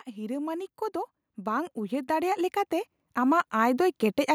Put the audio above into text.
ᱦᱤᱨᱟᱹᱢᱟᱹᱱᱤᱠ ᱠᱚ ᱫᱚ ᱵᱟᱝ ᱩᱭᱦᱟᱹᱨ ᱫᱟᱲᱮᱭᱟᱜ ᱞᱮᱠᱟᱛᱮ ᱟᱢᱟᱜ ᱟᱭ ᱫᱚᱭ ᱠᱮᱴᱮᱡ